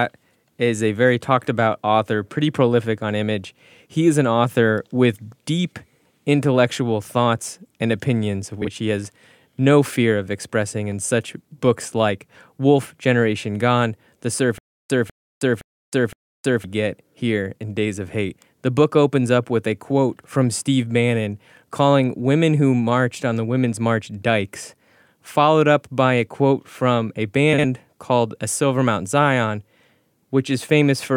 is a very talked about author, pretty prolific on Image. He is an author with deep intellectual thoughts and opinions, which he has no fear of expressing in such books like Wolf, Generation Gone, The Surface, get here in Days of Hate. The book opens up with a quote from Steve Bannon calling women who marched on the Women's March dykes, followed up by a quote from a band called A Silver Mount Zion which is famous for